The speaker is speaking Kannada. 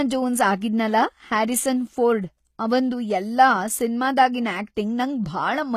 ಜೋನ್ಸ್ ಆಗಿದ್ನಲಾ ಹ್ಯಾರಿಸನ್ ಫೋರ್ಡ್ ಅವಂದು ಎಲ್ಲಾ ಸಿನ್ಮಾದಾಗಿನ್ ಆಕ್ಟಿಂಗ್‌ ನಂಗ್ ಭಾಳ